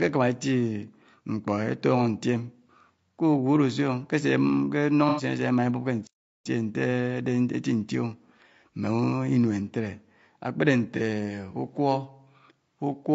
èkè kàmà èti mkpò ètongò ntiè’m ku wud usiò ò kè èsè, ke nung èssièn èsè èmà èbòb kè ntiè ntè dè èti ntiè ò, mè inuèn ntèdè, ákpèdè ntè ukwò, ukwó